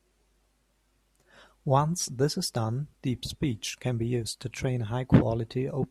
Once this is done, DeepSpeech can be used to train a high-quality open